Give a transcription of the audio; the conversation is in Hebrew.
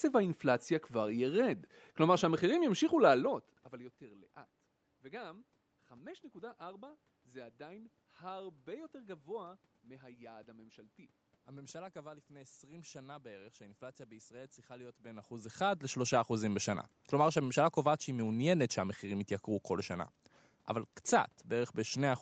האינפלציה כבר ירד. כלומר שהמחירים ימשיכו לעלות, אבל יותר לאט. וגם, 5.4 זה עדיין הרבה יותר גבוה מהיעד הממשלתי. הממשלה קבעה לפני 20 שנה בערך שהאינפלציה בישראל צריכה להיות בין 1% ל-3% בשנה. כלומר שהממשלה קובעת שהיא מעוניינת שהמחירים יתייקרו כל שנה. אבל קצת, בערך ב-2%